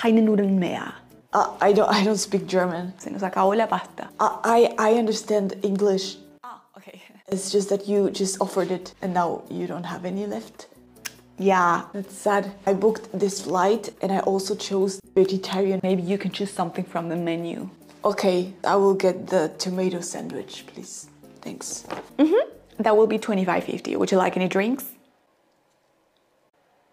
keine Nudeln mehr. Uh, I don't I don't speak German. Se nos acabó la pasta. Uh, I I understand English. Ah, okay. it's just that you just offered it and now you don't have any left. Yeah, that's sad. I booked this flight and I also chose vegetarian. Maybe you can choose something from the menu. Okay, I will get the tomato sandwich, please. Thanks. Mm -hmm. That will be 25.50. Would you like any drinks?